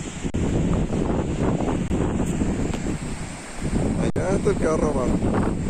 Allá esto queda robado